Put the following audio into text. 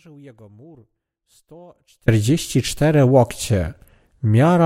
144 łokcie. Miara,